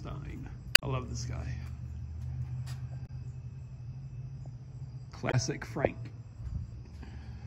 I love this guy. Classic Frank.